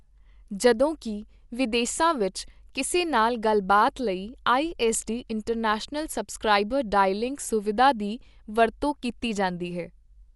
ਜਦੋਂਕਿ ਵਿਦੇਸਾਂ ਵਿੱਚ ਕਿਸੇ ਨਾਲ ਗੱਲਬਾਤ ਲਈ I S D international subscriber dialling ਸੁਵਿਧਾ ਦੀ ਵਰਤੋਂ ਕੀਤੀ ਜਾਂਦੀ ਹੈ।